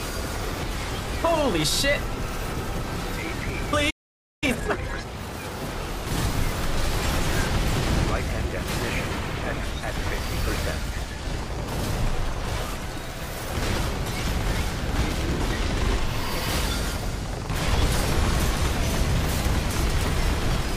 Holy shit! Please!